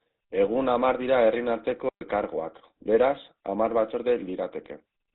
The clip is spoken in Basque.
Egun hamar dira herrien arteko elkargoak, beraz, hamar batzorde lirateke.